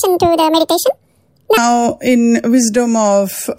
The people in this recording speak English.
to the meditation. Now, in wisdom of